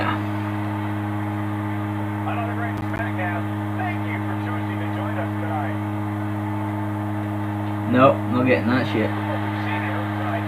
yeah. Nope, not getting that shit.